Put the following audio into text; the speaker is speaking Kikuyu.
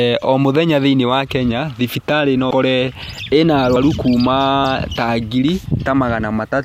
o mũthenya thĩiniĩ wa Kenya, thibitarĩ ni ũkore ũna araru kuma ta ngiri ta magana matatũ,